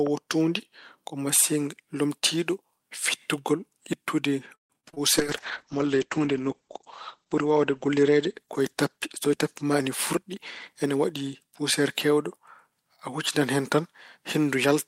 tuundi ko masiŋ lomtiiɗo fittugol, ittude puuseer, e tuundi e nokku. Ɓuri waawde gollireede ko e tappi. So tawi tappi ma ene fuurɗi, ene waɗi puuseer keewɗo, a huccinan hen tan, henndu yalta